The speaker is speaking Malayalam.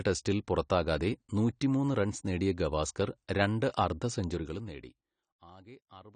ടെസ്റ്റിൽ പുറത്താകാതെ നൂറ്റിമൂന്ന് റൺസ് നേടിയ ഗവാസ്കർ രണ്ട് അർധസെഞ്ചുറികളും നേടി, ആകെ